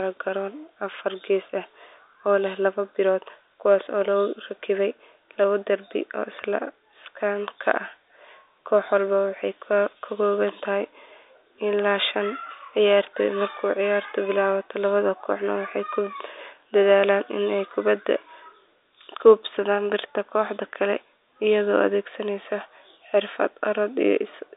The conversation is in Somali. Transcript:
garoon afar gees ah oo leh laba birood kuwaas oo lagu rakibay laba darbi oo iskaan ah koox walba waxay ka kooban tahay ilaa shan ciyaartoy marka ciyaartu bilaabato labada kooxood waxay ku dadaalaan inay kubadda ku hubsadaan birta kooxda kale iyadoo la adeegsanayo xirfad orod iyo